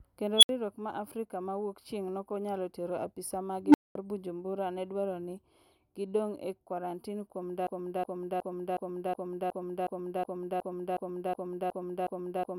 Kendo riwruok m Africa ma wuokchieng' nokonyalo tero apisa maggi Bujumbura nedwaro ni gi dong' e kwarantin kuom ndalo